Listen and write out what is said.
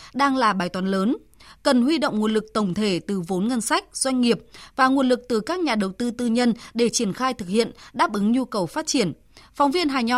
đang là bài toán lớn cần huy động nguồn lực tổng thể từ vốn ngân sách, doanh nghiệp và nguồn lực từ các nhà đầu tư tư nhân để triển khai thực hiện, đáp ứng nhu cầu phát triển. Phóng viên Hà Nho